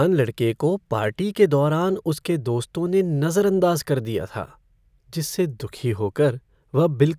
लड़के को पार्टी के दौरान उसके दोस्तों ने नज़रअंदाज़ कर दिया था जिससे दुखी होकर वह बिलकुल